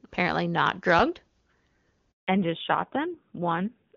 apparently not drugged, and just shot them. One,